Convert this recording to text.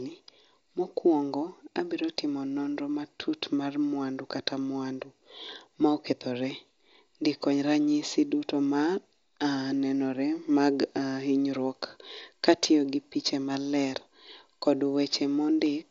mokuongo abiro timo nonro matut mar mwandu kata mwandu ma okethore , dhi kony ranyisi duto manenore mag hinyruok katiyo gi picha maler kod weche mondik